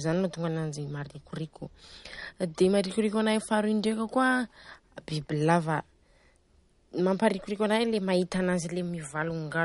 zany mantonga ananjy marikoriko. Dia marikoriko anay faharoy ndreka koa a dia biby lava. Mamparikoriko anay le mahita ananjy mivalongalogna